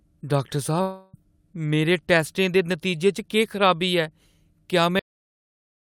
Doctor साह्‌ब, मेरे टैस्टें दे नतीजें च केह् खराबी ऐ? क्या में